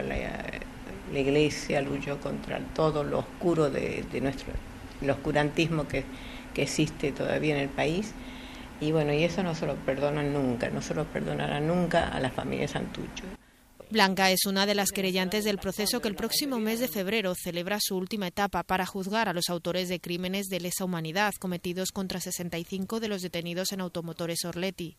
la, iglesia, luchó contra todo lo oscuro de, nuestro, el oscurantismo que, que existe todavía en el país. Y bueno, y eso no se lo perdonan nunca, no se lo perdonará nunca a la familia Santucho. Blanca es una de las querellantes del proceso que el próximo mes de febrero celebra su última etapa para juzgar a los autores de crímenes de lesa humanidad cometidos contra 65 de los detenidos en automotores Orletti.